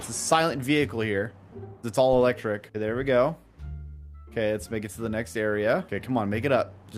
It's a silent vehicle here. It's all electric. Okay, there we go. Okay, let's make it to the next area. Okay, come on, make it up.